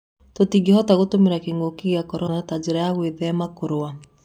Tũtingĩhota kũhũthĩra kĩng'ũki gĩa Korona ta njĩra ya gũĩthema kũrũa.